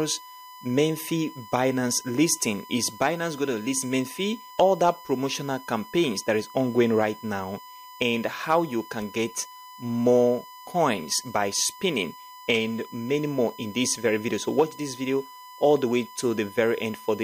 Memefi Binance listing. Is Binance going to list Memefi? All that promotional campaigns that is ongoing right now and how you can get more coins by spinning and many more in this very video. So watch this video all the way to the very end for